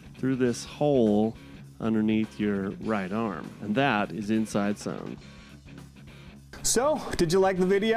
through this hole underneath your right arm. And that is Inside Sun. So, did you like the video?